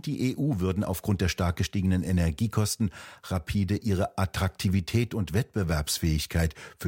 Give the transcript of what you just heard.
die EU würden aufgrund der stark gestiegenen Energiekosten rapide ihre Attraktivität und Wettbewerbsfähigkeit für